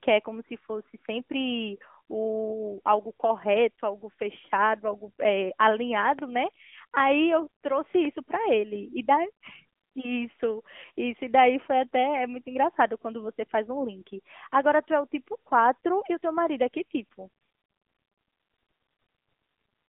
quer como se fosse sempre o, algo correto, algo fechado, algo eh, alinhado, né, Aí eu trouxe isso para ele. E daí, isso, isso. E daí foi até, é muito engraçado quando você faz um link. Agora tu é o tipo quatro e o teu marido é que tipo?